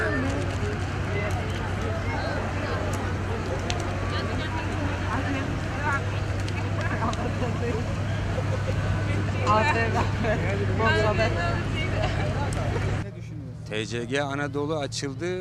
TCG Anadolu açıldı.